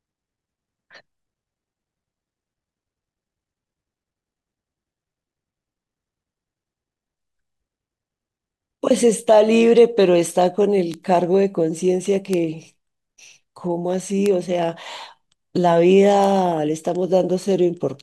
Pues está libre, pero está con el cargo de conciencia que, ¿cómo así? O sea, la vida le estamos dando cero